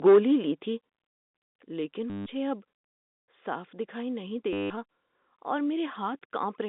گولی لی تھی لیکن مجھے اب صاف دکھائی نہیں دے رہا اور میرے ہاتھ کانپ